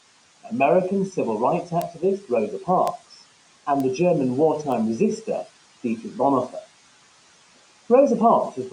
American civil rights activist Rosa Parks and the German wartime resister Dietrich Bonhoeffer. Rosa Parks was